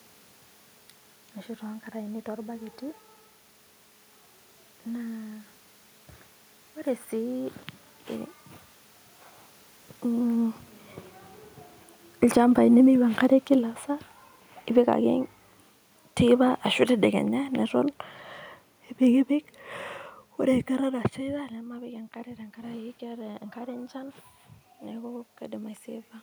arashu tolkaraini toolbaketi. Ore sii ilchambai nemeyou enkare kia saa, ipik ake teipa ashu tadekenya neton eitu ipik. Ore enkata nashaita nemapik enkare tenkaraki eata enkare enchan neaku keidim aisefa.